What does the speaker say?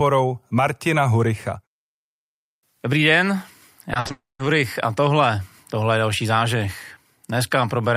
podporou Martina Huricha. Dobrý den, já jsem Hurich a tohle, tohle je další zážeh. Dneska probereme